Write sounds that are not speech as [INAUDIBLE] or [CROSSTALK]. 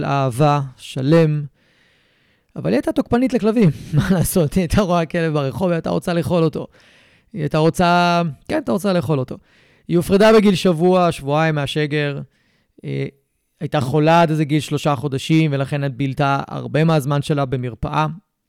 אהבה, שלם. אבל היא הייתה תוקפנית לכלבים, [LAUGHS] מה לעשות? היא הייתה רואה כלב ברחוב, היא הייתה רוצה לאכול אותו. היא הייתה רוצה, כן, הייתה רוצה לאכול אותו. היא הופרדה בגיל שבוע, שבועיים מהשגר. אה, הייתה חולה עד איזה גיל שלושה חודשים, ולכן את בילתה הרבה מהזמן שלה במרפאה.